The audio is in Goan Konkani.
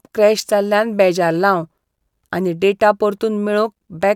क्रॅश जाल्ल्यान बेजारलां हांव, आनी डेटा परतून मेळोवंक